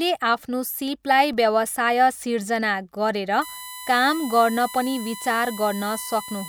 आफ्नो सिपलाई व्यवसाय सिर्जना गरेर काम गर्न पनि विचार गर्न सक्नुहुन्छ।